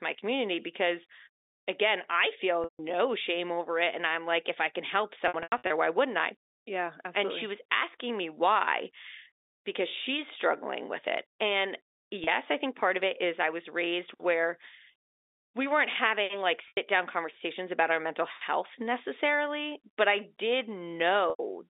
my community because again, I feel no shame over it. And I'm like, if I can help someone out there, why wouldn't I? Yeah. Absolutely. And she was asking me why, because she's struggling with it. And yes, I think part of it is I was raised where we weren't having like sit down conversations about our mental health necessarily, but I did know